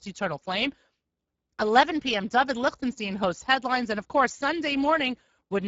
Eternal Flame. 11 p.m. David Lichtenstein hosts headlines. And of course, Sunday morning would